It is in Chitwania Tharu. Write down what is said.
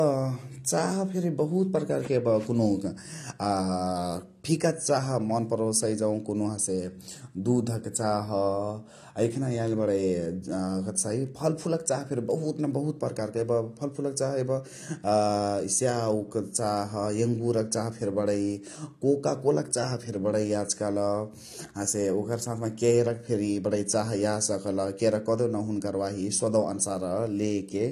चाह फेरी बहुत पर्कारक एब कुनुहु अ फिका चाह मन परोसही जौ कुनुहु । कुनुहु हसे दुधक चाह अ एखाने याइली बणइ कथसाइ फलफुल चाह फेरी बहुत न बहुत पर्कारक एब फलफुल चाह एब अ स्याउक चाह्, एङगुरक चाह बणइ । कोका कोला क चाह फेरी बणइ याज काल । हसे ओकर साथमा केरा क फेरी बणइ चाह यासकल । क्यारा कदेउन हुन्कर वाही सोदवा अनुसार लेके